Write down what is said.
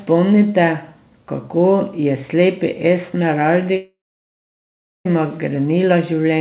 spomnite, kako je slepi Esmeraldi Fatima grenila